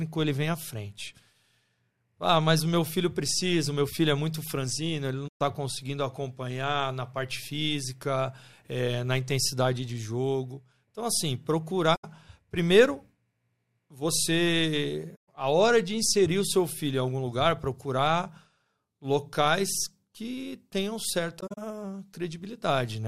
ele vem à frente. Ah, mas o meu filho precisa, o meu filho é muito franzino, ele não está conseguindo acompanhar na parte física, é, na intensidade de jogo. Então, assim, procurar primeiro você a hora de inserir o seu filho em algum lugar, procurar locais que tenham certa credibilidade,